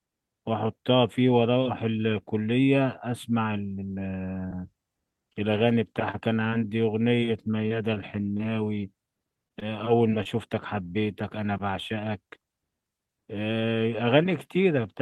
واحطها فيه واروح الكلية اسمع ال- ال- الاغاني بتاعها كان عندي اغنية ميادة الحناوي آه، اول ما شفتك حبيتك انا بعشقك آه، اغاني كتيرة